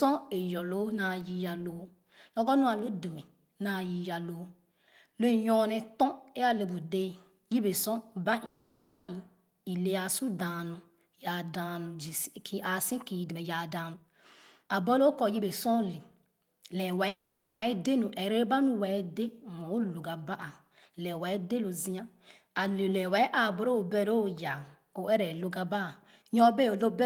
sor e yɔɔ naa yii aloo lorgor alu demɛ naa yii aloo lo inyonr tɔɔn e ale bu dee yebe sor bai yai su daa nu yaa danu zii si aa si kii demɛ yaa daa nu aborbo kɔ yebe sor ole lɛɛh wɛɛ de nu ɛrɛ ba nu wɛɛ de mɛ o lōg gaba"a lɛɛ wɛɛ de lo zia ale lɛɛh wɛɛ aboro o beloo a yaa o ɛrɛ lōg gaba nyobee lo